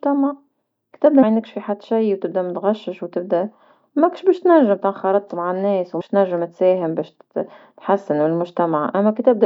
المجتمع، كتب عندكش في حد شي وتبدا متغشش وتبدا ماكش باش تنجم تنخرطت مع الناس ومكش باش تنجم تساهم باش تحسنوا المجتمع، أما كتبدا